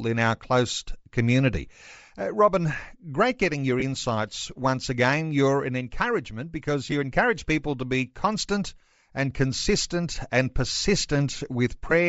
in our close community. Uh, Robin, great getting your insights once again. You're an encouragement because you encourage people to be constant and consistent and persistent with prayer,